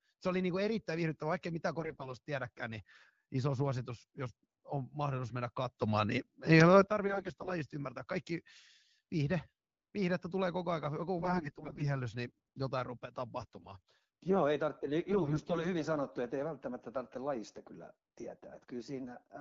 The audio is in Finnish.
Se oli niinku erittäin viihdyttävä, vaikka mitä koripallosta tiedäkään, niin iso suositus, jos on mahdollisuus mennä katsomaan, niin ei tarvitse oikeastaan lajista ymmärtää. Kaikki viihde, viihdettä tulee koko ajan, joku vähänkin tulee vihellys, niin jotain rupeaa tapahtumaan. Joo, ei tarvitse, juu, just oli hyvin sanottu, että ei välttämättä tarvitse lajista kyllä tietää. Että kyllä siinä